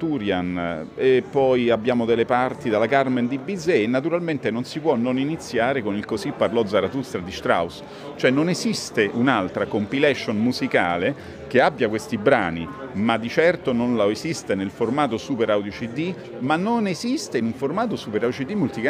Cacciaturian eh, e poi abbiamo delle parti dalla Carmen di Bizet e naturalmente non si può non iniziare con il Così parlò Zarathustra di Strauss, cioè non esiste un'altra compilation musicale che abbia questi brani ma di certo non lo esiste nel formato Super Audio CD, ma non esiste in un formato Super Audio CD multicanale.